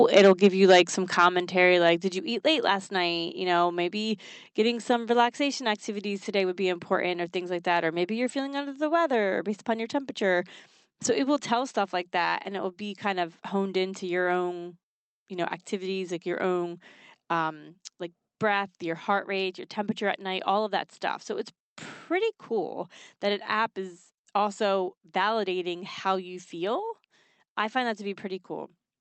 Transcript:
it'll give you like some commentary like, did you eat late last night? You know, maybe getting some relaxation activities today would be important or things like that. Or maybe you're feeling under the weather based upon your temperature. So it will tell stuff like that and it will be kind of honed into your own, you know, activities, like your own, um, like breath, your heart rate, your temperature at night, all of that stuff. So it's pretty cool that an app is also validating how you feel. I find that to be pretty cool.